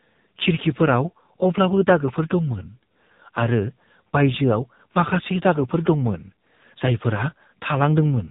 खिरखिफोराव अब्लाबो दागोफोर दंमोन, आरो बायजोआव माखासे दागोफोर दंमोन, जायफोरा थालांदोंमोन।